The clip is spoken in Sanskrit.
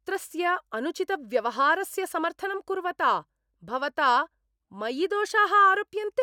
स्वपुत्रस्य अनुचितव्यवहारस्य समर्थनं कुर्वता भवता मयि दोषाः आरोप्यन्ते।